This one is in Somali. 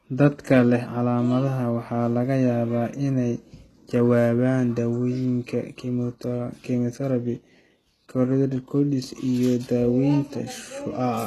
Dadka leh calaamadaha waxaa laga yaabaa inay ka jawaabaan daawooyinka kemotherabi, corticosteroids, iyo daaweynta shucaaca.